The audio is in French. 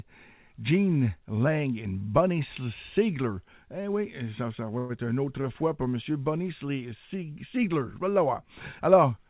Gene Lang et Bonnie Siegler. Eh oui, ça, va être une autre fois pour M. Bonnie Siegler. Alors,